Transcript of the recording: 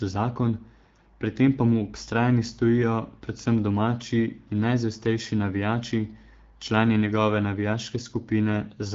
zakon, pri tem pa mu ob strani najbolj stojijo predvsem domači in najzvestejši navijači, člani njegove navijaške skupine